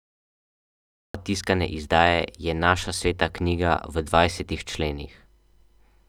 tiskane izdaje je naša sveta knjiga v dvajsetih členih.